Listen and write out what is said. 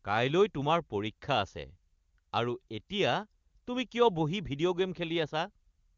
কাইলৈ তোমাৰ পৰীক্ষা আছে আৰু এতিয়া তুমি কিয় বহি ভিডিঅ’ গে'ম খেলি আছা?